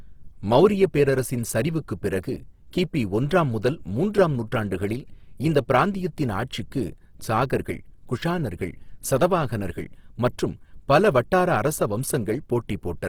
மௌரியப் பேரரசின் சரிவுக்குப் பிறகு, கிபி ஒன்றாம் முதல் மூன்றாம் நூற்றாண்டுகளில் இந்தப் பிராந்தியத்தின் ஆட்சிக்கு சாகர்கள், குஷாணர்கள், சதவாஹனர்கள் மற்றும் பல வட்டார அரச வம்சங்கள் போட்டிபோட்டனர்.